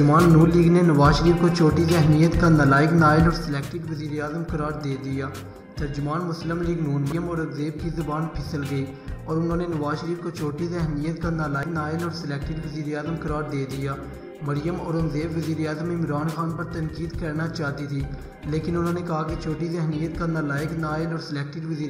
ترجمان نور لیگ نے نواز شریف کو چھوٹی ذہنیت کا نالائق نائل اور سلیکٹڈ وزیر اعظم قرار دے دیا ترجمان مسلم لیگ نون مریم اورنگزیب کی زبان پھسل گئی اور انہوں نے نواز شریف کو چھوٹی سے اہمیت کا نالائق نائل اور سلیکٹڈ وزیر اعظم قرار دے دیا مریم اور انزیب وزیر اعظم عمران خان پر تنقید کرنا چاہتی تھی لیکن انہوں نے کہا کہ چھوٹی ذہنیت کا نالائق نائل اور سلیکٹڈ وزیر